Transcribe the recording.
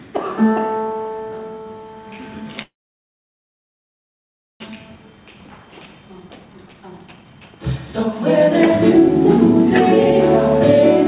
Somewhere there's music, I'll play